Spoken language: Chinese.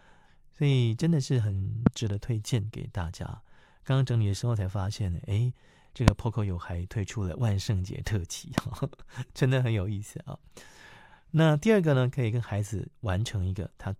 所以真的是很值得推荐给大家。刚刚整理的时候才发现呢，哎，这个 Poco 有还推出了万圣节特辑，真的很有意思啊。那第二个呢，可以跟孩子完成一个他